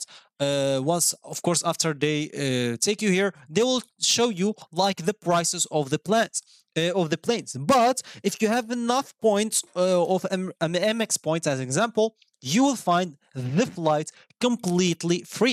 uh, once, of course, after they uh, take you here, they will show you like the prices of the plants uh, of the planes. But if you have enough points uh, of M Amex points, as an example, you will find the flight completely free.